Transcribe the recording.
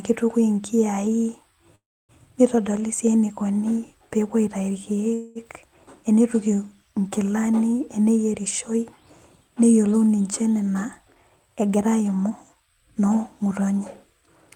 kitukui inkiyai nitodolisii enikoni pee epuo aitayu ilkeek , enituku ing'ilani, eneyierishoi, neyiolou ninche nena agira aimu noo ng'otonye ,